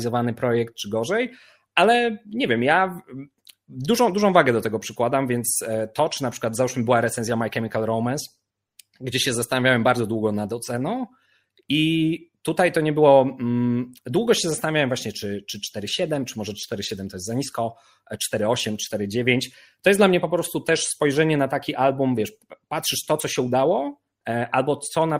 zrealizowany projekt, czy gorzej, ale nie wiem, ja dużą, dużą wagę do tego przykładam, więc e, to, czy na przykład załóżmy była recenzja My Chemical Romance, gdzie się zastanawiałem bardzo długo nad oceną i tutaj to nie było, mm, długo się zastanawiałem właśnie czy, czy 4.7, czy może 4.7 to jest za nisko, 4.8, e, 4.9. To jest dla mnie po prostu też spojrzenie na taki album, wiesz, patrzysz to, co się udało, e, albo co na